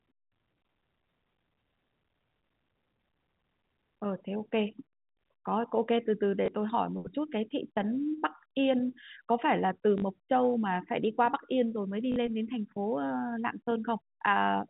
ờ thế ok có có ok từ từ để tôi hỏi một chút cái thị trấn Bắc Yên có phải là từ Mộc Châu mà phải đi qua Bắc Yên rồi mới đi lên đến thành phố ờ, Lạng Sơn không à